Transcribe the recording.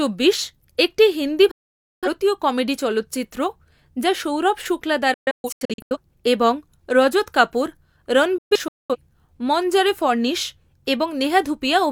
চব্বিশ' একটি হিন্দি ভারতীয় কমেডি চলচ্চিত্র যা সৌরভ শুক্লা দ্বারা পরিচালিত এবং রজত কাপুর, রণবীর শোরে, মঞ্জারি ফড়নিশ এবং নেহা ধুপিয়া